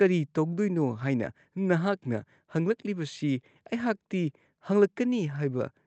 ꯀꯔꯤ ꯇꯧꯗꯣꯏꯅꯣ ꯍꯥꯏꯕ ꯅꯍꯥꯛꯅ ꯍꯪꯂꯛꯂꯤꯕꯁꯤ ꯑꯩꯍꯥꯛꯇꯤ ꯍꯪꯂꯛꯀꯅꯤ ꯍꯥꯏꯅ